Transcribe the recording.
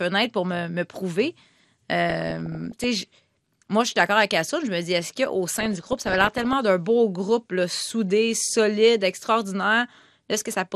fenêtre pour me, prouver. tu sais, moi, je suis d'accord avec Assoun. Je me dis, est-ce qu'au sein du groupe, ça va l'air tellement d'un beau groupe, soudé, solide, extraordinaire. Est-ce que ça